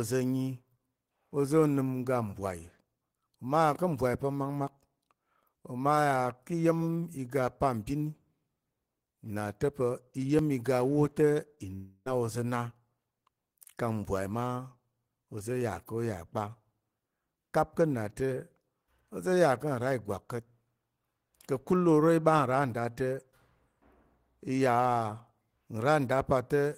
oza̱ nyi oza̱ onəm ga mbwai oma yà ka̱ mbwai pa̱ makmak. Oma yà ki iya̱m iga pambin nna ta̱ pa̱ iya̱m iga awo te inan oza̱ na kang mbwai ma oza̱ yà ko yà kpa. Kap ka̱ nna te, oza̱ yà ka̱ nra ìgwak ka̱t. Ka̱kul oro i ɓa nra nda te, i ya nra nda pa te,